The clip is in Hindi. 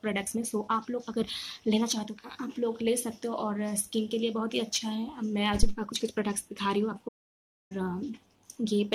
प्रोडक्ट्स में सो आप लोग अगर लेना चाहते हो आप लोग ले सकते हो और स्किन के लिए बहुत ही अच्छा है मैं आज कुछ कुछ प्रोडक्ट्स दिखा रही हूँ आपको और uh, ये